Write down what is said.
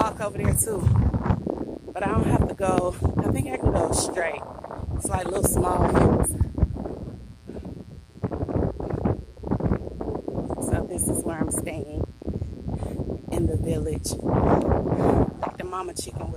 walk over there too. But I don't have to go. I think I can go straight. It's like little small hills. So this is where I'm staying in the village. Like the mama chicken